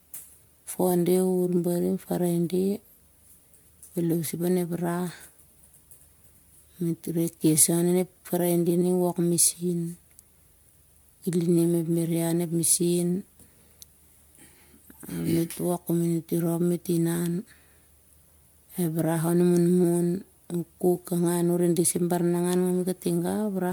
fonde uh wur barim, paride felowsip on ep rah, met re kes sah paride ning wok misin, kilinim ep eria on ep misin. met wok komuniti rop mek inan, ep rah on munmun. uh kuk. redi sah ep baranangan ngami katigau ap